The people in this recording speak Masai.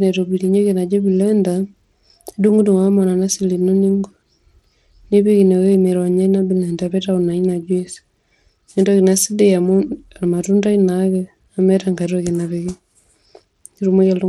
naitobirunyeki naji blender idungdung ake ormananasi lino nipik inewueji naironyi nitau naa inajuice naa entoki naa sidai amu irmatundai naake nemeeta enkai toki napiki nitumoki